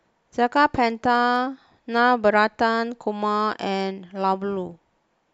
Saag Paneer Navratan Korma and Ladoo